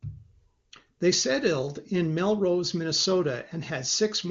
They settled in Melrose, Minnesota and had six